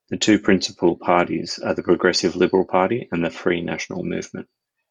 The two principal parties are the Progressive Liberal Party and the Free National Movement.